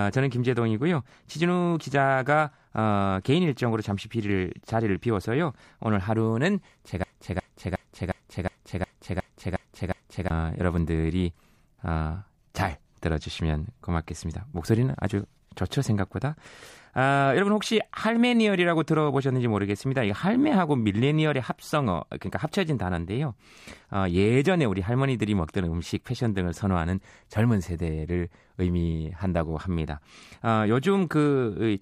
아, 저는 김재동이고요. 지진우 기자가 어, 개인 일정으로 잠시 비를, 자리를 비워서요. 오늘 하루는 제가 어, 여러분들이 어, 잘 들어주시면 고맙겠습니다. 목소리는 아주 좋죠 생각보다. 아, 여러분 혹시 할메니얼이라고 들어보셨는지 모르겠습니다. 이 할매하고 밀레니얼의 합성어, 그러니까 합쳐진 단어인데요. 아, 예전에 우리 할머니들이 먹던 음식, 패션 등을 선호하는 젊은 세대를 의미한다고 합니다. 아, 요즘 그